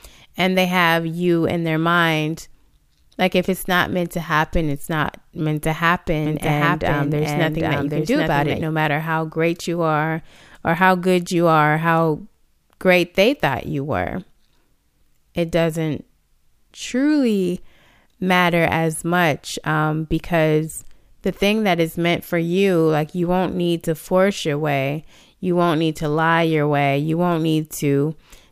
and they have you in their mind like if it's not meant to happen, it's not meant to happen, and um, there's nothing that you can do about it, no matter how great you are, or how good you are, how great they thought you were. It doesn't truly matter as much um, because the thing that is meant for you, like you won't need to force your way, you won't need to lie your way, you won't need to